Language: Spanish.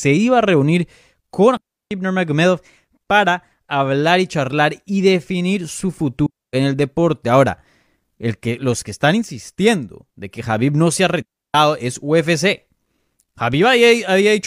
se iba a reunir con Habib Nurmagomedov para hablar y charlar y definir su futuro en el deporte. Ahora, el que, los que están insistiendo de que Javib no se ha retirado es UFC. Javib había, había dicho,